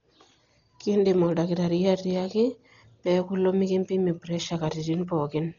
kiindim oldakitari atiaaki pee eeku ilo mekimbimi pressure katitin pooki